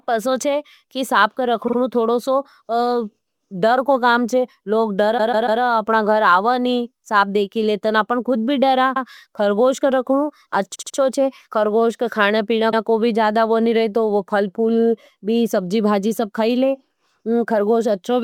साप का रखणू थोड़ो सो दर को काम छे। लोग डरें, अपना घर आवनी साप देखी ले, तन अपन खुद भी डरा। खरगोष का रखणू,